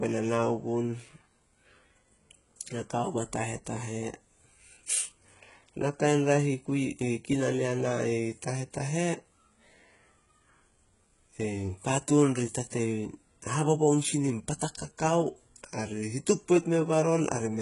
be na nao gun. Na kao gua Tahetahe. Naka in raeh i kinan yana i Tahetahe, katuun ri tatei habobong sin in patak kakao ari hituk poit meh baron ari me